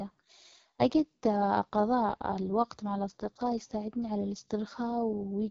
أجد قضاء الوقت مع الأصدقاء يساعدني على الاسترخاء ويجدد